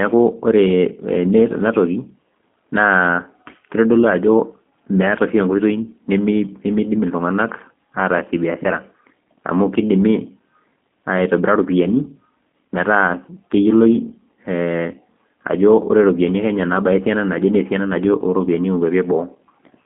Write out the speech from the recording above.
neaku oree ene tenetoki keitodolu ajoo meeta enkoitoi nemeidimi ataas biashara amuu kidimi aitobira meetaa keyioloi ajoo oree iropiani ekenya naa esiana naje oo iropiani eebo.